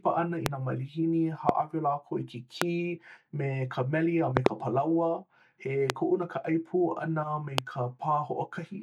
ʻana i nā malihini hāʻawi lākou i ka kī me ka meli a me ka palaoa. He kuʻuna ka ʻai pū ʻana mai ka pā hoʻokahi,